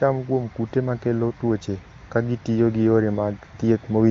cham kuom kute makelo tuoche ka gitiyo gi yore mag thieth